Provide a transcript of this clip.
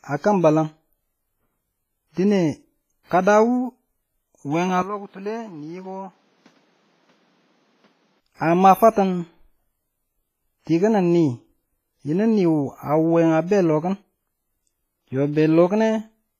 akan balang dine kadawu we a lol kitulewu ni yiko ama fatun ti kinin ni yinu niwu a wuwe a be lo ki̱n yo be